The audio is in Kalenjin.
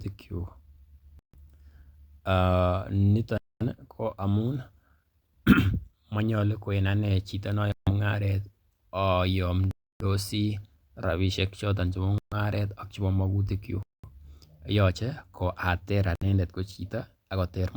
magutikyuk. Niton ko amun manyolu ko en anee chito ne aye mungaret ayomdosi rabishek choton chebo mung'aret ak chebo magutikyuk. Yoche ko ater anendet ko chito ak koter